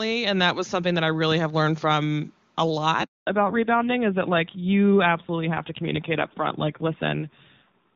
and that was something that I really have learned from a lot about rebounding is that like you absolutely have to communicate up front like listen